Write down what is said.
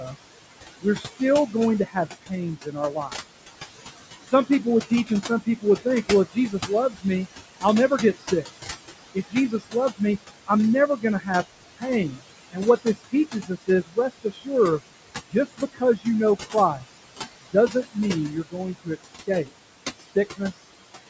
us, we're still going to have pains in our lives. Some people would teach and some people would think, well, if Jesus loves me, I'll never get sick. If Jesus loves me, I'm never going to have pain. And what this teaches us is rest assured, just because you know Christ doesn't mean you're going to escape sickness